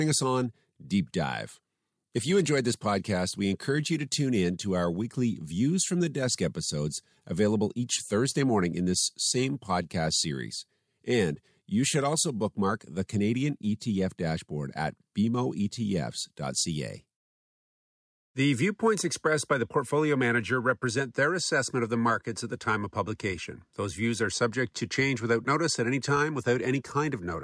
us on Deep Dive. If you enjoyed this podcast, we encourage you to tune in to our weekly Views from the Desk episodes available each Thursday morning in this same podcast series. And you should also bookmark the Canadian ETF dashboard at bmoetfs.ca. The viewpoints expressed by the portfolio manager represent their assessment of the markets at the time of publication. Those views are subject to change without notice at any time without any kind of notice.